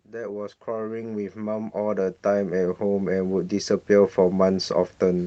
dad was quarrelling with mum all the time at home and would disappear from months often